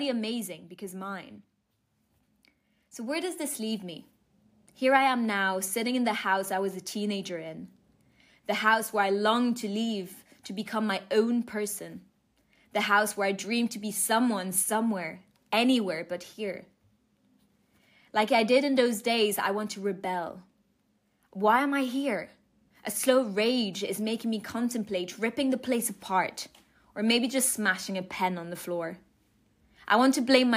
amazing because mine. So, where does this leave me? Here I am now, sitting in the house I was a teenager in, the house where I longed to leave to become my own person, the house where I dreamed to be someone somewhere, anywhere but here. Like I did in those days, I want to rebel. Why am I here? A slow rage is making me contemplate ripping the place apart, or maybe just smashing a pen on the floor. I want to blame my